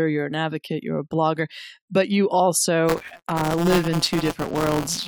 you're an advocate, you're a blogger, but you also uh, live in two different worlds.